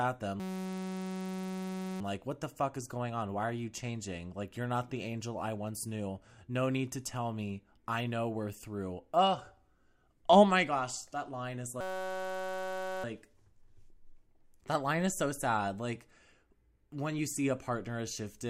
at them like what the fuck is going on why are you changing like you're not the angel i once knew no need to tell me i know we're through ugh oh my gosh that line is like that line is so sad like when you see a partner has shifted